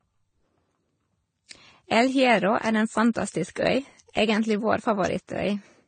El Hierro er en fantastisk øy (egentlig vår favorittøy!).